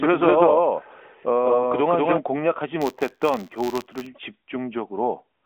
어쨌든 그래서 어, 그동안 좀 공략하지 못했던 겨울 옷들을 좀 집중적으로